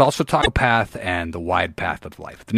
also talks path and the wide path of life. The